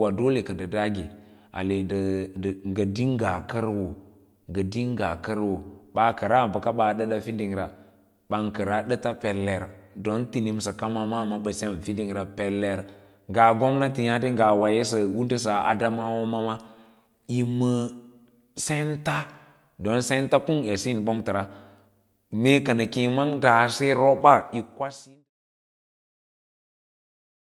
wâdole kə ndə ɗage mee ngə dinga kəro ɓaa kər as bəkaba adəda fiding ra ɓan kəraa ɗata peler don tinima kama ma bə sem fiding ra ɓə peler ngana ma gomnatiyâade ngwaya bə ndə laa wííiyo a adamawa. Mawâ yi ma senta, don sentaa kiro eɗiyine ɓongtəra mee ka nə kěěn ɗase. Raɓa yí kwasī ndə a roba